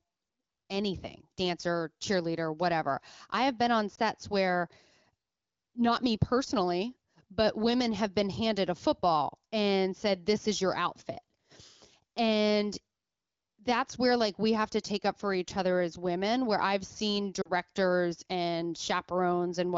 anything, dancer, cheerleader, whatever. I have been on sets where, not me personally, but women have been handed a football and said, This is your outfit. And that's where like we have to take up for each other as women where i've seen directors and chaperones and